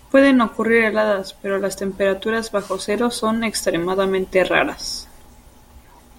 Pueden ocurrir heladas, pero las temperaturas bajo cero son extremadamente raras.